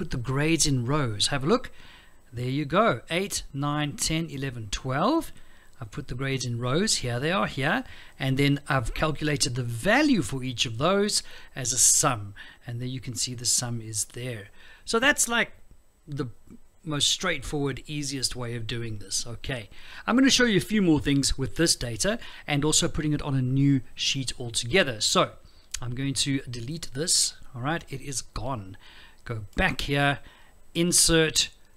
put the grades in rows. Have a look. There you go, 8, 9, 10, 11, 12. I've put the grades in rows, here they are here, and then I've calculated the value for each of those as a sum, and there you can see the sum is there. So that's like the most straightforward, easiest way of doing this. Okay, I'm going to show you a few more things with this data and also putting it on a new sheet altogether. So I'm going to delete this. All right, it is gone. Go back here, insert,